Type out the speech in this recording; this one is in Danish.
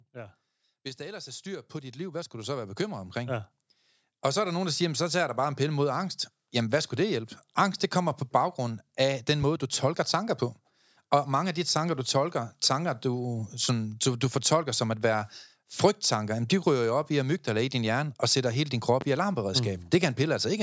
Ja. Hvis der ellers er styr på dit liv, hvad skulle du så være bekymret omkring? Ja. Og så er der nogen, der siger, jamen, så tager der bare en pille mod angst. Jamen, hvad skulle det hjælpe? Angst, det kommer på baggrund af den måde, du tolker tanker på. Og mange af de tanker, du tolker, tanker, du, sådan, du, du fortolker som at være frygttanker, de ryger jo op i amygdala i din hjerne og sætter hele din krop i alarmberedskab. Mm. Det kan en pille altså ikke